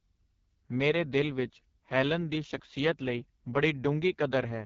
ਮੇਰੇ ਦਿਲ ਵਿਚ ਹੈਲਨ ਦੀ ਸ਼ਖਸੀਅਤ ਲਈ ਬੜੀ ਡੂੰਘੀ ਕਦਰ ਹੈ.